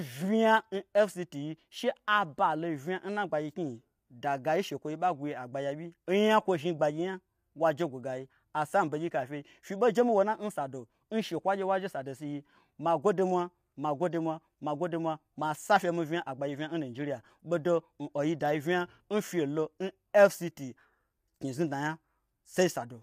vnya n fct yi shi abalo vnya n na gbagyi knyi nyi dagayi shekwoyi ɓa gwuyi agbagyi aɓyi onya nkwo zhni agbagyi nya waje gwo gayi asambegyika n fyei fye ɓei jemiwo nai n sado n shekwoa gye waje sadosi n yi magwode n mwa. magwode n mwa. magwode n mwa; masa fya mi vnya agbagyi vnya n nijiriya ɓodo n oida yi vnya n fyelo n fct knyi znudna nya sai sado.